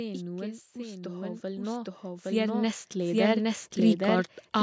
ikke se noen ostehøvel nå, sier nestleder Richard